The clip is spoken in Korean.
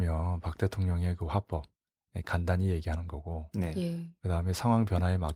박 대통령의 그 화법 에, 간단히 얘기하는 거고 네. 예. 그 다음에 상황 변화에 맞게